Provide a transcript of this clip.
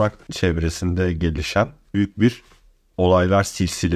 çevresinde gelişen büyük bir olaylar silsilesi.